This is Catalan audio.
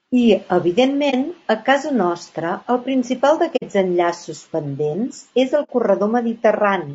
I, evidentment, a casa nostra el principal d'aquests enllaços pendents és corredor mediterrani.